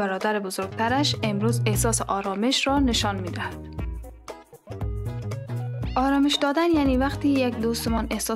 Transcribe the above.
برادر بزرگترش امروز احساس آرامش را نشان میدهد آرامش دادن یعنی وقتی یک دوستمان احساس